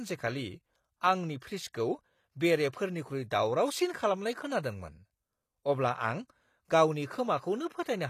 सानसेखालि आंनि फ्रिजखौ बेरेफोरनिख्रुइ दावरावसिन खालामनाय खोनादोंमोन, अब्ला आं गावनि खोमाखौनो फोथायनो